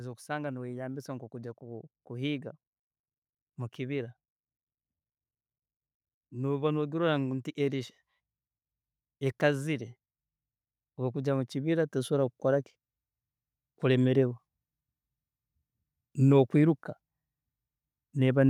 ezi okusanga noyeyambisa nkokujya kuhiiga mukibira, nooba nogirola nti eri ekazire, obu ekujya mukibira tesobola kukoraki, kulemererwa, nokwiiruka, neba